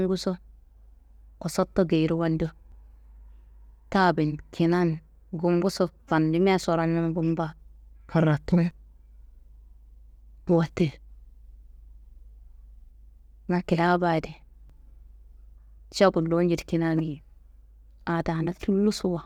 kusotto geyiro wallo tabi n kina n gumbuso fandimaso rangun bumba, karratum. Wote na kilia baa di ca gullu njedikina geyi aa daana tulloso baa,